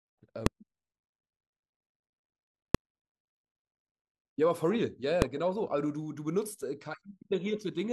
Ähm, Ja, aber for real. Ja, ja, genau so. Also du, du benutzt äh, KI-generierte Dinge,